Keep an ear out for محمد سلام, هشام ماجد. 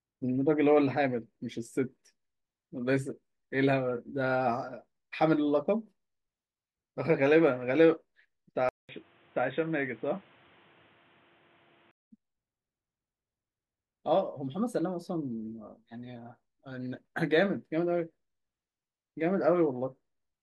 الراجل هو اللي حامل مش الست ده يس- ايه الهبل ده حامل اللقب غالبا غالبا بتاع هش- بتاع هشام ماجد صح؟ اه هو محمد سلام اصلا يعني آه، جامد جامد قوي جامد قوي والله